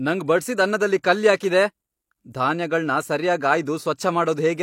ನಂಗ್ ಬಡ್ಸಿದ್ ಅನ್ನದಲ್ಲಿ ಕಲ್ಲ್ ಯಾಕಿದೆ? ಧಾನ್ಯಗಳ್ನ ಸರ್ಯಾಗ್ ಆಯ್ದು ಸ್ವಚ್ಛ ಮಾಡೋದ್ ಹೇಗೆ